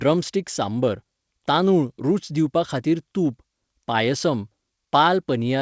drumstick sambar, तांदूळ रूच दिवपाखातीर तूप, पायसम, पाल पनियाराम